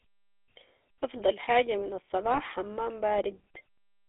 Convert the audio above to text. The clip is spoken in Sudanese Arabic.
افضل حاجة من الصباح حمام بارد.